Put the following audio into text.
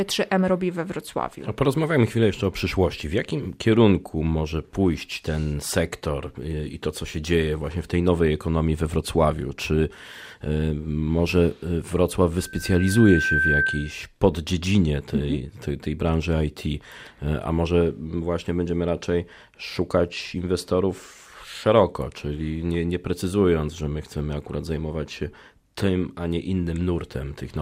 3M robi we Wrocławiu. A porozmawiamy chwilę jeszcze o przyszłości. W jakim kierunku może pójść ten sektor i to, co się dzieje właśnie w tej nowej ekonomii we Wrocławiu? Czy y, może Wrocław wyspecjalizuje się w jakiejś poddziedzinie tej, mhm. tej, tej branży IT, y, a może właśnie będziemy raczej szukać inwestorów szeroko, czyli nie, nie precyzując, że my chcemy akurat zajmować się tym, a nie innym nurtem tych